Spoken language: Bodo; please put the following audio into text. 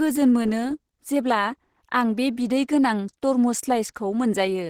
गोजोन मोनो जेब्ला आं बे बिदै गोनां तरमुज स्लाइसखौ मोनजायो।